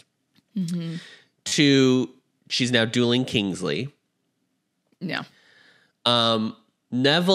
mm-hmm. to she's now dueling Kingsley. Yeah. Um, Neville